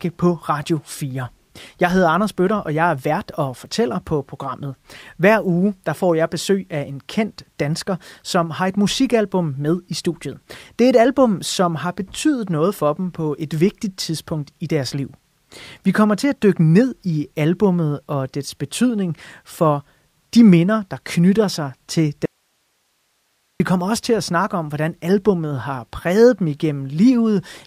på Radio 4. Jeg hedder Anders Bøtter, og jeg er vært og fortæller på programmet. Hver uge der får jeg besøg af en kendt dansker, som har et musikalbum med i studiet. Det er et album, som har betydet noget for dem på et vigtigt tidspunkt i deres liv. Vi kommer til at dykke ned i albummet og dets betydning for de minder, der knytter sig til vi kommer også til at snakke om, hvordan albummet har præget dem igennem livet,